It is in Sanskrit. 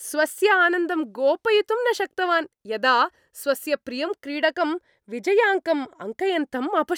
स्वस्य आनन्दं गोपयितुं न शक्तवान्, यदा स्वस्य प्रियं क्रीडकं विजयाङ्कम् अङ्कयन्तम्